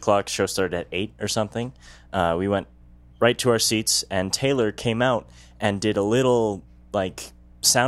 o'clock. Show started at eight or something. Uh, we went right to our seats, and Taylor came out and did a little like sound